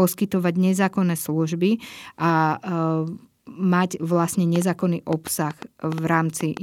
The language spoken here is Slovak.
poskytovať nezákonné služby a e, mať vlastne nezákonný obsah v rámci